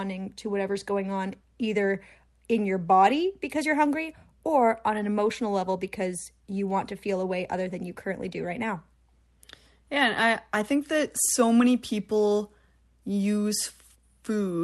to whatever's going on either in your body because you're hungry or on an emotional level because you want to feel a way other than you currently do right now. Yeah, and I, I think that so many people use food